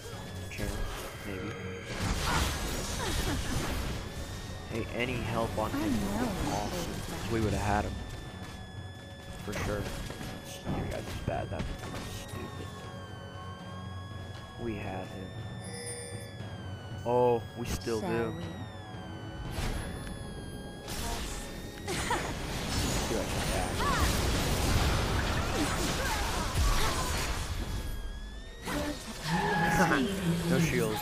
maybe. Hey, any help on him would have been awesome. We would have had him. For sure. Your guys is bad. That's stupid. We had him. Oh, we still Shall do. We? no shields,